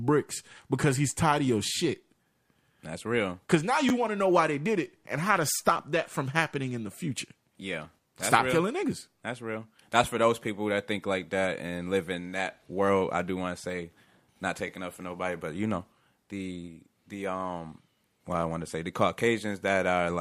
bricks because he's tired of your shit. That's real. Because now you want to know why they did it and how to stop that from happening in the future. Yeah. Stop real. killing niggas. That's real. That's for those people that think like that and live in that world. I do want to say, not taking up for nobody, but you know, the the um, well, I want to say the Caucasians that are